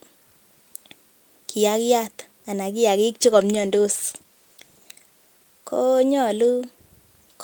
kiyagik che komiandos. Ko nyolu